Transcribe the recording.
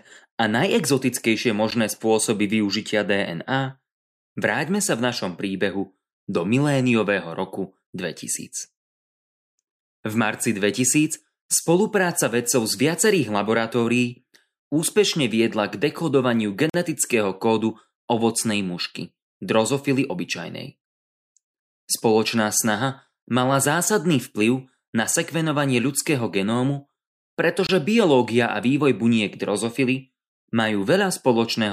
a najexotickejšie možné spôsoby využitia DNA, vráťme sa v našom príbehu do miléniového roku 2000. V marci 2000 spolupráca vedcov z viacerých laboratórií úspešne viedla k dekodovaniu genetického kódu ovocnej mušky, drozofily obyčajnej. Spoločná snaha mala zásadný vplyv na sekvenovanie ľudského genómu pretože biológia a vývoj buniek drozofily majú veľa spoločného